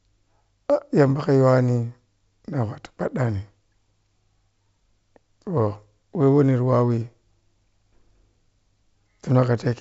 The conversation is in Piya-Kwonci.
yamba kha yoh wani nama koɗɗani to wewo niri wawah sunakha tel